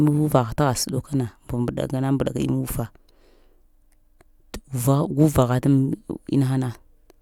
mufagh tasghasɗoko kana mbɗa gana mbɗaka imufa t vagha go vaghatan inahana